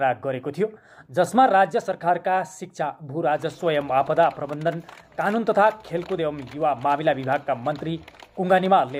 गरेको थियो जसमा राज्य सरकारका शिक्षा भू राजस्व एवं आपदा प्रबन्धन कानुन तथा खेलकुद एवं युवा मामिला विभागका मन्त्री कुङ्गानिमा